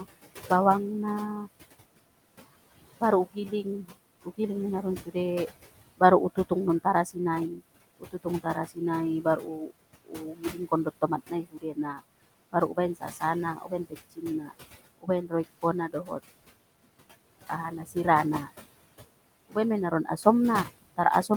bawang na, baru ugiling ugiling mei naron sude baru ututung non tarasi nai ututung tarasi nai baru u-ugilingkon dot tomat nai sude na ubaen sasana ubaen petcin na ubaen royco na dohot aha na sirana ubaen manaron asomna tar asom